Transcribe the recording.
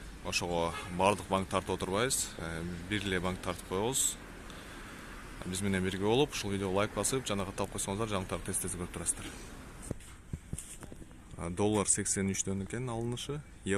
ошого баардык банк тартып отурбайбыз бир эле банк тартып коебуз биз менен бирге болуп ушул видеого лайк басып жана катталып койсоңуздар жаңылыктарды тез тез көрүп турасыздар доллар 83 үчтөн экен алынышы